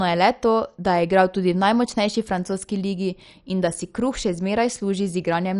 je le to, da je igral tudi v najmočnejši francoski ligi in da si kruh še zmeraj služi z igranjem